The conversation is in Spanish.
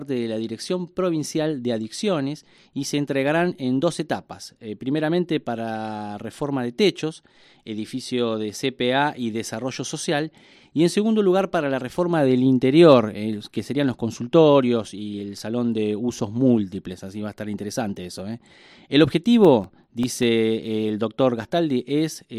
parte de la Dirección Provincial de Adicciones y se entregarán en dos etapas. Eh, primeramente para reforma de techos, edificio de CPA y desarrollo social, y en segundo lugar, para la reforma del interior, eh, que serían los consultorios y el salón de usos múltiples. Así va a estar interesante eso. ¿eh? El objetivo, dice eh, el doctor Gastaldi, es